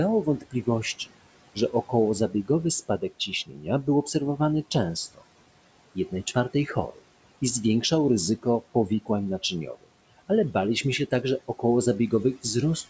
wątpliwości, że okołozabiegowy spadek ciśnienia był obserwowany często. Jednej czwartej chorych i zwiększał ryzyko powikłań naczyniowych. Ale baliśmy się także około zabiegowych wzrostów